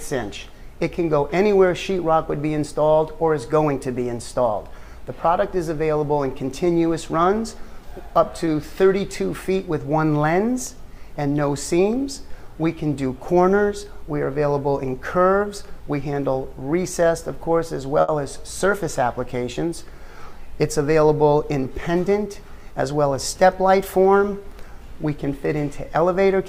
inch. It can go anywhere sheetrock would be installed or is going to be installed. The product is available in continuous runs up to 32 feet with one lens and no seams. We can do corners. We are available in curves. We handle recessed, of course, as well as surface applications. It's available in pendant as well as step light form. We can fit into elevator